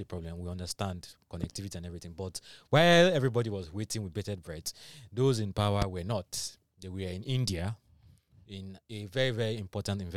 a problem. We understand connectivity and everything. But while everybody was waiting with bated breath, those in power were not. They were in India in a very, very important